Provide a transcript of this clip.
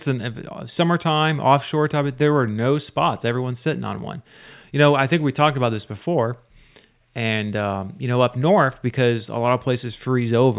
it's an if uh, summertime offshore type, of, there were no spots. Everyone's sitting on one. You know, I think we talked about this before, and um, you know, up north because a lot of places freeze over.